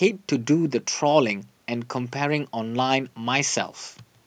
hate to do the trawling and comparing online myself